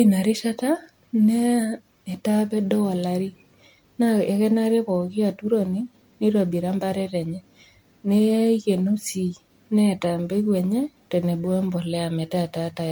ina rishata nea etaa pedou olari ekenare pooki aturoni neitobira emparet enye, neikeno sii, neata embeko enye tenebo we mbolea metaa